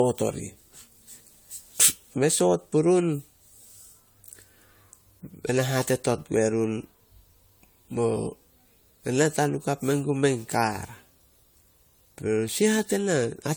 soot orih. Me soot purun, be na hate tot gue run. "Ena tanukap men gume kar." Be run, "Si hate na